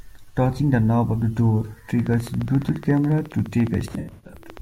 Touching the knob of the door triggers this Bluetooth camera to take a snapshot.